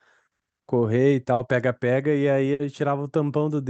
correr e tal, pega pega e aí eu tirava o tampão do